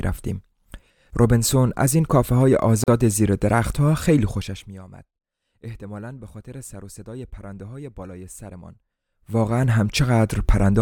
رفتیم. روبنسون از این کافه های آزاد زیر درخت ها خیلی خوشش می آمد. احتمالاً به خاطر سر و صدای پرنده های بالای سرمان. واقعا هم پرنده